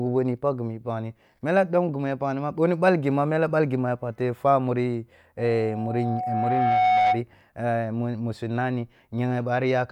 wubo ni paghghi mu mpaghni, mele ɗom ghi mu paghni, boh ni ɓal ghi ma mela ɓal ghi mele yaar fwa muri muri nyaghe ɓari, eh musu nani, nya ghe ɓari yakam